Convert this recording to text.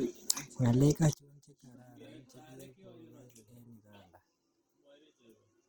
Ngalek achon che kararan che kikoyay eng Uganda?